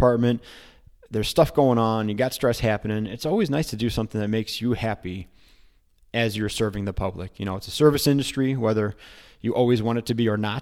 department, there's stuff going on, you got stress happening. It's always nice to do something that makes you happy as you're serving the public. You know, it's a service industry, whether you always want it to be or not.